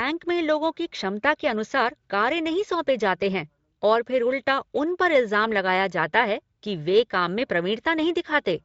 Bank में लोगों की क्षमता के अनुसार कार्य नहीं सौंपें जाते हैं और फिर उल्टा उन पर इल्ज़ाम लगाया जाता है कि वे काम में प्रवीणता नहीं दिखाते।